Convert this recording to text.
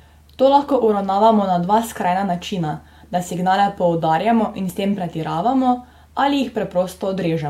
To lahko uravnavamo na dva skrajna načina, da signale poudarjamo in s tem pretiravamo ali jih preprosto odrežemo.